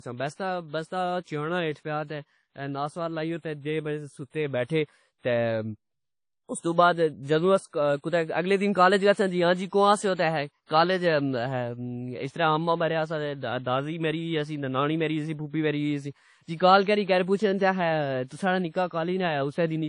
گچھا بستا چوانا ہٹھ پیا تہ ناسوار لائی جیوے بائی تہ ستے اے بیٹھے تہ اس تو بعد اگلے دن کالج گچھا جی ہا جی کتھہ سے ,او تہ اسرہ اما مریا سی دادی مری سی نانی مری گئی سی پھپھی مری گی سی کال کری کر پچھن تہ احے تسا نا نکا کالج نی آیا اس